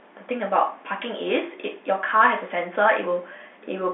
the thing about parking is it your car has a sensor it will it will